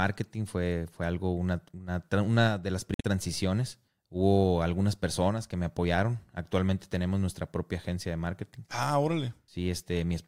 marketing fue, fue algo, una, una de las transiciones Hubo algunas personas que me apoyaron. Actualmente tenemos nuestra propia agencia de marketing. Ah, órale. Sí, este, mi